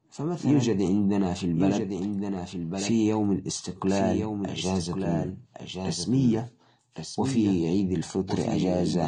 يستمر حوالي ثلاثة أيام، وعيد الأضحى أيضاً يختلف موعده، ويستمر عادة لمدة أربعة أيام، واليوم الوطني يحتفل به في الثلاثه والعشرين من سبتمبر كل عام. هالمناسبات